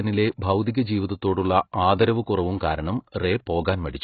ബൗദ്ധിക ജീവിതത്തോടുള്ള ആദരവുകുറവും കാരണം റേ പോകാൻ മടിച്ചു.